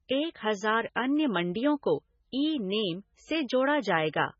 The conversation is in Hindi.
एक हजार अन्य मंडियों को ई नेम से जोड़ा जाएगा।